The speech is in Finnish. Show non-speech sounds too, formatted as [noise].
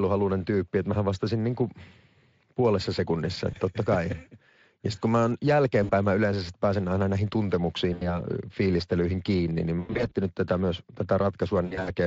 seikkailuhaluinen tyyppi, että mähän vastasin niin kuin puolessa sekunnissa, että totta kai. [laughs] Ja sitten kun mä oon jälkeenpäin, mä yleensä sit pääsen aina näihin tuntemuksiin fiilistelyihin kiinni, niin mä oon miettinyt tätä myös, tätä ratkaisua niin